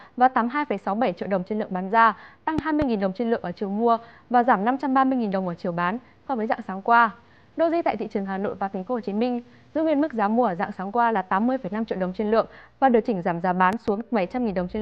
và 82,67 triệu đồng trên lượng bán ra, tăng 20.000 đồng trên lượng ở chiều mua và giảm 530.000 đồng ở chiều bán so với dạng sáng qua. Doji tại thị trường Hà Nội và thành phố Hồ Chí Minh giữ nguyên mức giá mua ở dạng sáng qua là 80,5 triệu đồng trên lượng và điều chỉnh giảm giá bán xuống 700.000 đồng trên